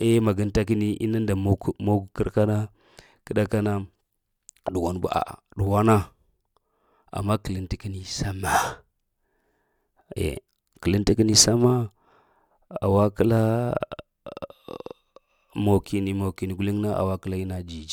eh maganta kəni inu nda mog mog kə rha na kəɗaka na ɗughwan bo a'a’ ɗughwana amma kə klenta kəni səemah e klenta keni səema awa kla mokini mokini guleŋ na awa kla ina dzidzi